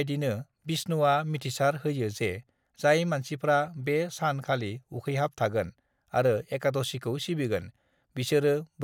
"बेबादिनो विष्णुआ मिथिसार होयो जे जाय मानसिफ्रा बे सान खालि उखैहाब थागोन आरो एकादशीखौ सिबिगोन, बिसोरो